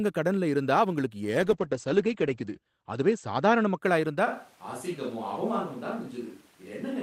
கடன்ல இருந்தா அவங்களுக்கு ஏகப்பட்ட சலுகை கிடைக்குது, அதுவே சாதாரண மக்களா இருந்தா அசிங்கமும் அவமானமும் தான் மிஞ்சுது, இது என்னங்க நியாயம்?